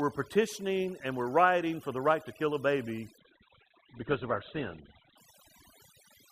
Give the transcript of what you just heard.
we're petitioning and we're rioting for the right to kill a baby because of our sin.